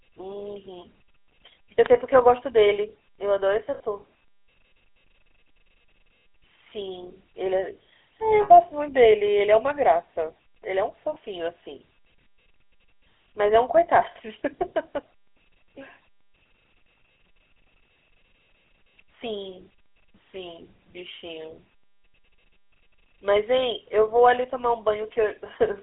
Uhum. Eu sei porque eu gosto dele. Eu adoro esse ator. Sim, ele é... é, muito dele. Ele é uma graça. Ele é um fofinho, assim. Mas é um coitado. Sim, sim, bichinho. Mas, hein, eu vou ali tomar um banho que eu.